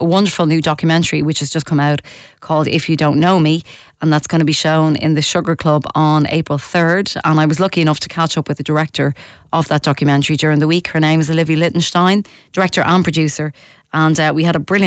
wonderful new documentary which has just come out called If You Don't Know Me. And that's going to be shown in the Sugar Club on April 3rd. And I was lucky enough to catch up with the director of that documentary during the week. Her name is Olivia Lichtenstein, director and producer. And uh, we had a brilliant